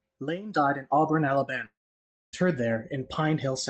Lane died in Auburn, Alabama, interred there in Pine Hill